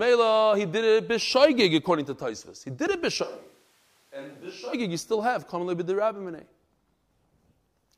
Mela he did it b'shoigig according to Taisvus. He did it b'shoigig, and b'shoigig you still have commonly with rabbi b'dirabimene.